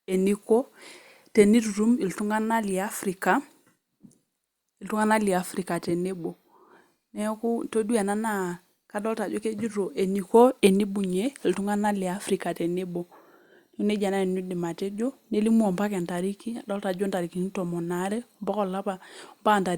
eniko tenitutum iltunganak le afrika tenebo. Neaku todua ena naa, kadolita ajo kejito eniko teneibungie iltunganak le afrika tenebo. Neaku nejia naaji nanu aidim atejo nelimu apaka etariki adolita ajo etariki tomon aare, mpaka olapa mpaka